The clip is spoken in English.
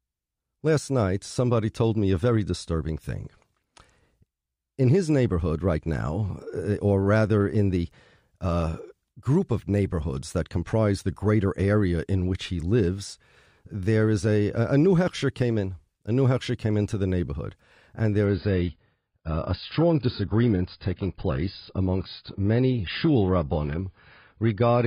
Last night, somebody told me a very disturbing thing. In his neighborhood right now, uh, or rather in the uh, group of neighborhoods that comprise the greater area in which he lives, there is a, a new Heksher came in. A new Heksher came into the neighborhood, and there is a uh, a strong disagreement taking place amongst many shul rabbonim regarding